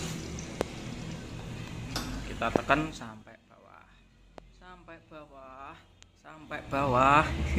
kita tekan sampai bawah sampai bawah sampai bawah